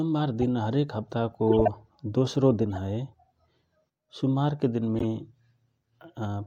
सोमबार दिन हरेक हाप्ताको दोस्रो दिन हए । सुम्मारके दिनमे